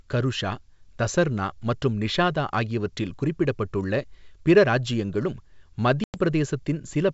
கருஷா, தசர்ணா மற்றும் நிஷாதா ஆகியவற்றில் குறிப்பிடப்பட்டுள்ள பிற ராஜ்ஜியங்களும் மத்தியப் பிரதேசத்தின் சில